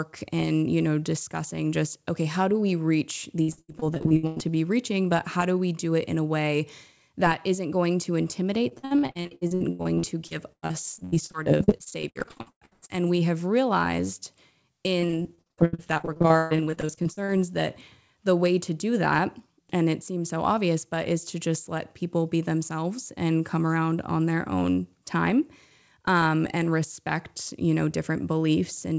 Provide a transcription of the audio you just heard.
in, you know, discussing just, okay, how do we reach these people that we want to be reaching, but how do we do it in a way that isn't going to intimidate them and isn't going to give us the sort of savior complex? And we have realized in sort of that regard and with those concerns that the way to do that and it seems so obvious but is to just let people be themselves and come around on their own time um, and respect you know different beliefs and